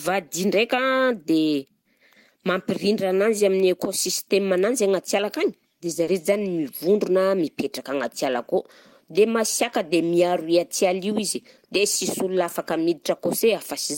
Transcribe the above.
dia ndraika an dia mampirindra ananjy amin'ny éco système anaty ala kagny dia zareo zany mivondrona, mipetraka agnaty ala akô dia masiaka dia miaro i atiala io izy dia sisy olona afaka miditra kose afa-sy